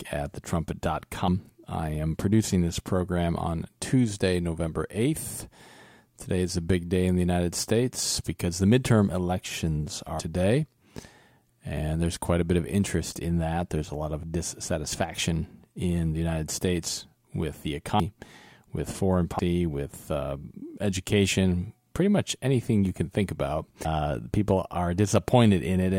at thetrumpet.com. I am producing this program on Tuesday, November 8th. Today is a big day in the United States because the midterm elections are today, and there's quite a bit of interest in that. There's a lot of dissatisfaction in the United States with the economy, with foreign policy, with uh, education, pretty much anything you can think about. Uh, people are disappointed in it